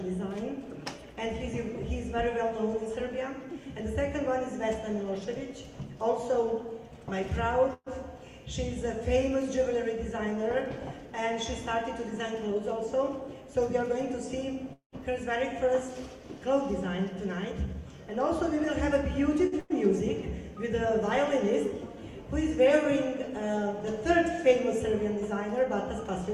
Design and he's, he's very well known in Serbia. And the second one is Vesna Milošević, also my proud. She's a famous jewelry designer, and she started to design clothes also. So we are going to see her very first clothes design tonight. And also we will have a beautiful music with a violinist who is wearing uh, the third famous Serbian designer, Bata